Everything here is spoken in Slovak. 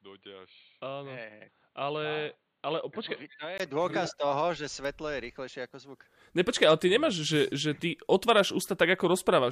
dojde až... Áno, ale... Ale o, počkaj... To je dôkaz toho, že svetlo je rýchlejšie ako zvuk. Ne, počkaj, ale ty nemáš, že, že ty otváraš ústa tak, ako rozprávaš,